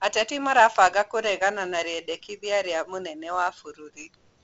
Ateti marabanga kũregana na rĩendekithia rĩa mũnene wa bũrũri